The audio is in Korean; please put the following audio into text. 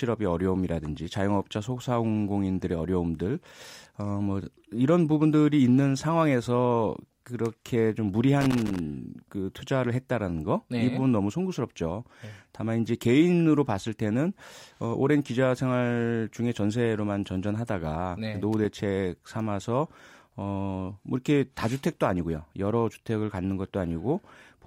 실업의 어려움이라든지 자영업자 소상공인들의 어려움들 어뭐 이런 부분들이 있는 상황에서 그렇게 좀 무리한 그 투자를 했다라는 거, 네. 이 부분 너무 송구스럽죠. 네. 다만 이제 개인으로 봤을 때는 어, 오랜 기자 생활 중에 전세로만 전전하다가 네. 노후 대책 삼아서 어, 뭐 이렇게 다주택도 아니고요. 여러 주택을 갖는 것도 아니고